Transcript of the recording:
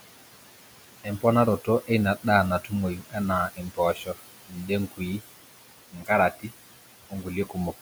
emponaroto eina daa natumoyu enaa impoosho, indengui, carati onkule kumok